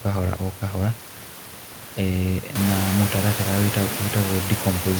o kahora , na mũtaratara wĩtagwo decomposition